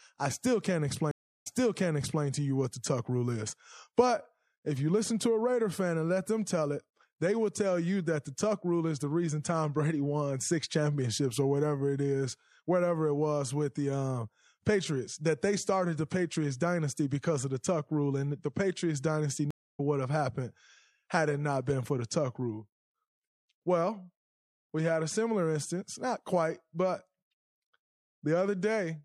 I still can't explain to you what the Tuck rule is. But if you listen to a Raider fan and let them tell it, they will tell you that the Tuck rule is the reason Tom Brady won six championships or whatever it is, whatever it was with the um, Patriots that they started the Patriots dynasty because of the Tuck rule, and the Patriots dynasty would have happened had it not been for the Tuck rule. Well, we had a similar instance, not quite, but the other day,